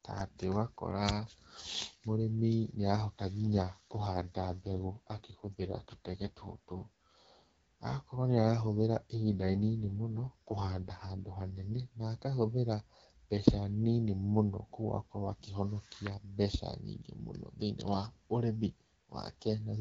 ta atĩ ũgakora mũrĩmi nĩarahota nginya kũhanda mbegũ akĩhũthĩra tũtege tũtũ, agakorwo nĩarahũthĩra ihinda inini mũno kũhanda handũ hanene na akahũthĩra mbeca nini mũno koguo agakorwo akĩhonokia mbeca nyingĩ mũno thĩinĩ wa ũrĩmi wake na